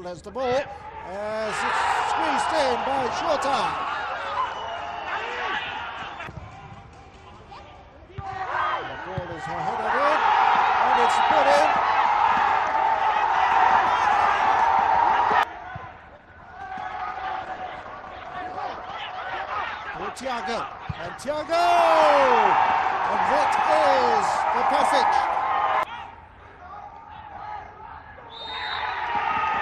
has the ball, as it's squeezed in by Shorta. The ball is headed in, and it's put in. for Thiago. And Thiago